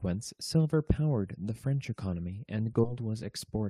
silver powered the French economy and gold was exported.